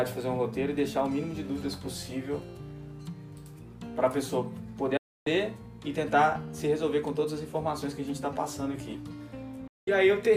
de fazer um roteiro e deixar o mínimo de dúvidas possível para a pessoa poder aprender e tentar se resolver com todas as informações que a gente está passando aqui. E aí eu